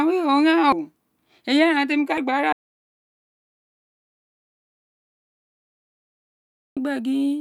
we ghan eyl eyi eran to moka de gha bara gba gm gbe